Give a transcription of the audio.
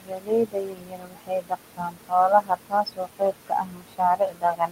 Beeralayda yaryari waxay dhaqdaan xoolaha taasoo qayb ka ah mashaariicda ganacsi.